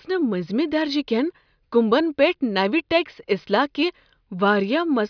نہٕ منزِمہِ درجہِ كین كُمبن پیٹھ نوِ ٹیکس اصلاح کہ واریاہ